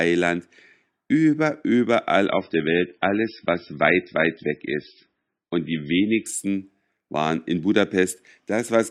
Thailand, über überall auf der Welt, alles was weit weit weg ist. Und die wenigsten waren in Budapest, das was